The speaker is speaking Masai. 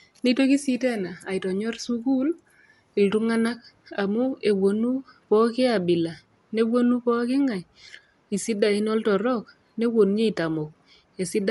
Neitoki sii teena aitonyor iltung'ana amu ewuonu pooki aabila, nepuonu pookingai, isidain oltorok, nepuonuni aitamok esidano